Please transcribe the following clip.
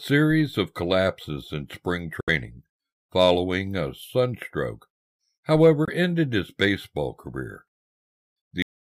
series of collapses in spring training following a sunstroke however, ended his baseball career. The effects